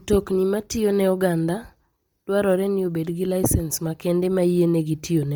Mtokni matiyo ne oganda dwarore ni obed gi lisens makende mayienegi tiyone